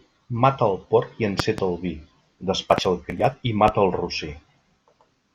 mata el porc i enceta el vi, despatxa el criat i mata el rossí.